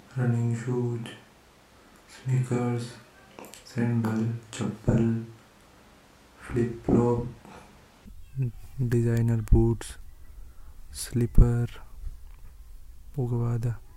running shoes sneakers sandal chappal flip flop designer boots slipper together